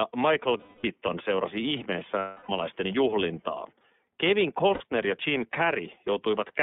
Ja Michael Keaton seurasi ihmeessään suomalaisten juhlintaa. Kevin Costner ja Jim Carrey joutuivat